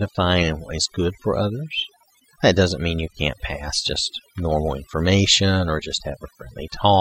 edifying and what is good for others. That doesn't mean you can't pass just normal information or just have a friendly talk,